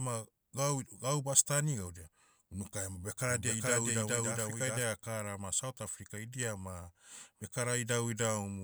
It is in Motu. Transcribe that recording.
ma, gau id- gau bastani gaudia, unukae ma bekaradia idauidaum oida africa edia kara ma south africa idia ma, bekara idauidaumu,